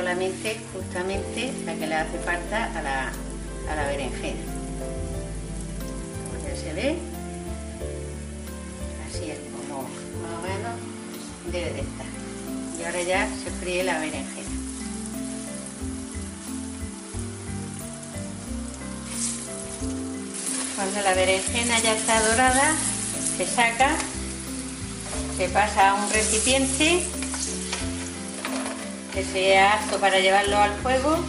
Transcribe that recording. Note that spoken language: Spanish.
solamente justamente la que le hace falta a la, a la berenjena. Como ya se ve, así es como más o menos debe de estar. Y ahora ya se fríe la berenjena. Cuando la berenjena ya está dorada, se saca, se pasa a un recipiente que sea apto para llevarlo al fuego